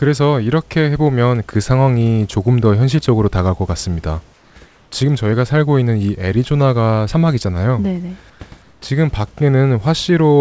그래서 이렇게 해보면 그 상황이 조금 더 현실적으로 다가올 것 같습니다. 지금 저희가 살고 있는 이 애리조나가 사막이잖아요. 네네. 지금 밖에는 화씨로